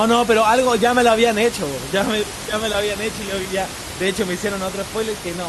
no, pero algo ya me lo habían hecho. Ya me, ya me lo habían hecho y yo ya. De hecho, me hicieron otro spoiler que no,